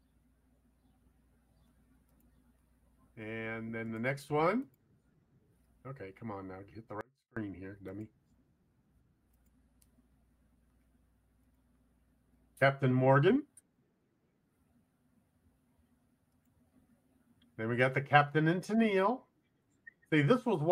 and then the next one okay come on now hit the right screen here dummy Captain Morgan. Then we got the Captain and Tennille. See, this was